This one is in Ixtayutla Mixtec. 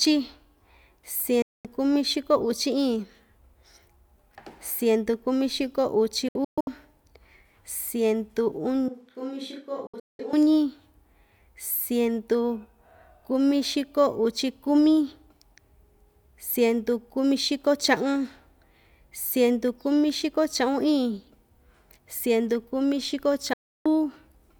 uchi, siendu kumixiko uchi iin, siendu kumixiko uchi uu, siendu uñ kumixiko uchi uñi, siendu kumixiko uchi kumi, siendu kumixiko cha'un, siendu kumixiko cha'un iin, siendu kumixiko cha'un uu,